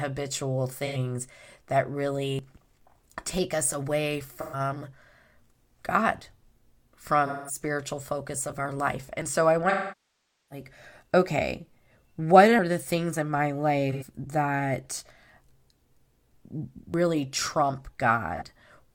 habitual things that really take us away from God, from spiritual focus of our life. And so I want okay, what are the things in my life that really trump God?